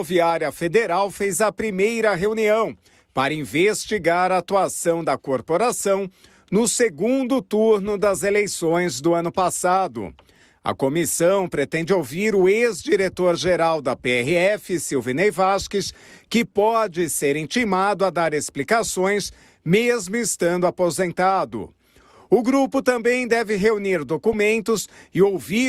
Rodoviária Federal fez a primeira reunião para investigar a atuação da corporação no segundo turno das eleições do ano passado. A comissão pretende ouvir o ex-diretor-geral da PRF, Silvinei Vasques, que pode ser intimado a dar explicações, mesmo estando aposentado. O grupo também deve reunir documentos e ouvir